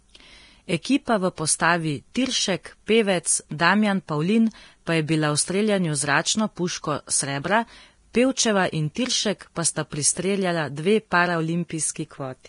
Ekipa v postavi Tiršek, Pevec, Damjan Pavlin pa je bila v streljanju z zračno puško srebra, Pevčeva in Tiršek pa sta pristreljala dve paraolimpijski kvoti.